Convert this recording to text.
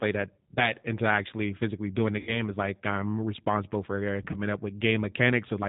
that that into actually physically doing the is like I'm responsible for uh, coming up with game mechanics of like,